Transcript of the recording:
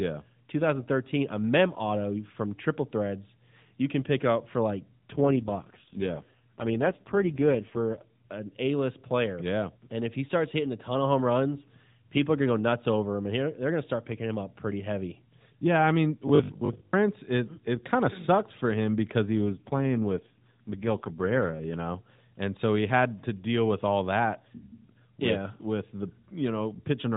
Yeah. 2013, a Mem auto from Triple Threads, you can pick up for like 20 bucks. Yeah. I mean, that's pretty good for an A-list player. Yeah. And if he starts hitting a ton of home runs, people are going to go nuts over him and they're going to start picking him up pretty heavy. Yeah, I mean, with with Prince, it it kind of sucked for him because he was playing with Miguel Cabrera, you know. And so he had to deal with all that with yeah. with the you know pitching